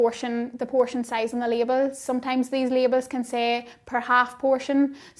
portion the portion size on the label. Sometimes these labels can say per half portion,